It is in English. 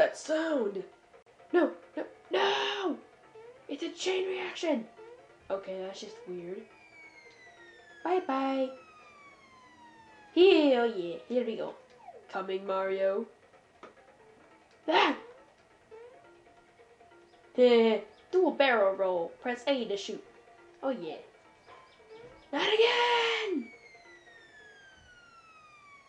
that sound? No, no, no! It's a chain reaction! Okay, that's just weird. Bye-bye. Hell yeah, here we go. Coming, Mario. Ah! Do a barrel roll. Press A to shoot. Oh yeah. Not again!